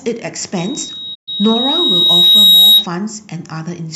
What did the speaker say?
it expands Nora will offer more funds and other